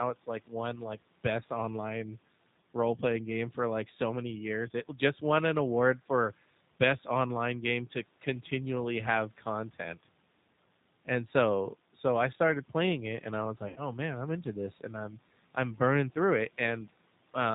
it's like one like best online role playing game for like so many years. It just won an award for best online game to continually have content. And so so I started playing it and I was like, "Oh man, I'm into this and I'm I'm burning through it." And